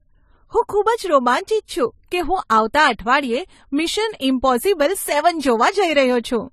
હું ખૂબ જ રોમાંચિત છું કે હું આવતા અઠવાડિયે મિશન ઈમ્પોસિબલ સેવન જોવા જઈ રહ્યો છું.